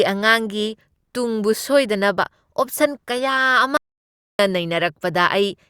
ꯑꯉꯥꯡꯒꯤ ꯇꯨꯡꯕꯨ ꯁꯣꯏꯗꯅꯕ ꯑꯣꯞꯁꯟ ꯀꯌꯥ ꯑꯃ ꯅꯩꯅꯔꯛꯄꯗ ꯑꯩ